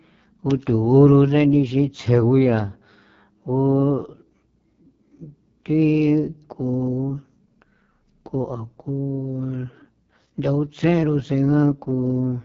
nguthuguro sa nixen tsje ngu yaa ku thi ku thi ku nthaoen tsjeen rusen ku